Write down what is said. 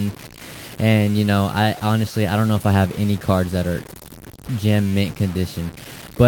and you know i honestly i don't know if i have any cards that are gem mint condition